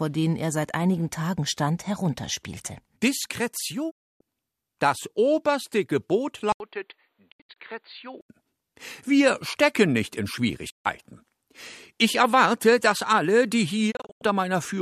denen er seit einigen Tagen stand, herunterspielte. Diskretion. Das oberste Gebot lautet Diskretion. Wir stecken nicht in Schwierigkeiten. Ich erwarte, dass alle, die hier unter meiner Führung